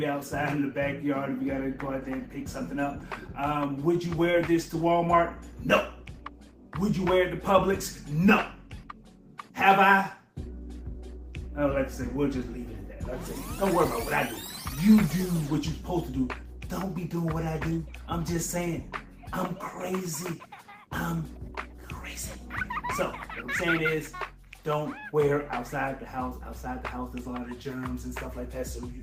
outside in the backyard if you gotta go out there and pick something up. Um, would you wear this to Walmart? No. Would you wear it to Publix? No. Have I? I would like to say we'll just leave it at that. Like I say, don't worry about what I do. You do what you're supposed to do. Don't be doing what I do. I'm just saying. I'm crazy. I'm crazy. So, what I'm saying is, don't wear outside the house. Outside the house, there's a lot of germs and stuff like that. So, you